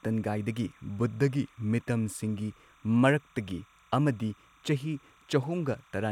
ꯇꯟꯒꯥꯏꯗꯒꯤ ꯕꯨꯗ꯭ꯙꯒꯤ ꯃꯤꯇꯝꯁꯤꯡꯒꯤ ꯃꯔꯛꯇꯒꯤ ꯑꯃꯗꯤ ꯆꯍꯤ ꯆꯍꯨꯝꯒ